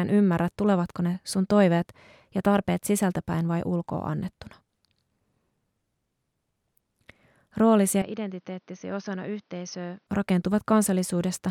ymmärrä, tulevatko ne sun toiveet ja tarpeet sisältäpäin vai ulkoa annettuna. Roolisi ja identiteettisi osana yhteisöä rakentuvat kansallisuudesta,